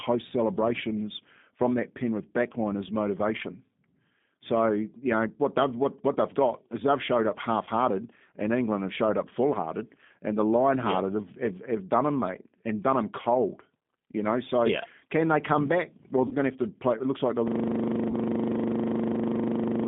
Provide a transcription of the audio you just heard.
post celebrations from that Penrith backline as motivation so you know what they've what, what they've got is they've showed up half hearted, and England have showed up full hearted, and the line hearted have, have, have done them mate and done them cold. You know, so yeah. can they come back? Well, going to have to play. It looks like they're going